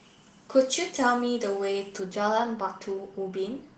could you tell me the way to Jalan Batu Ubin